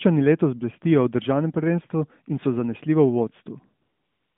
letos blestijo v državnem prvenstvu in so zanesljivo v vodstvu.